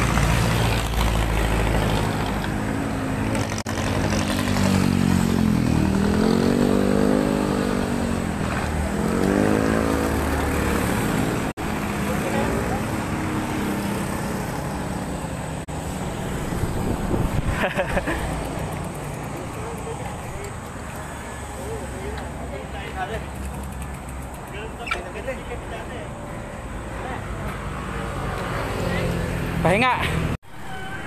anh ạ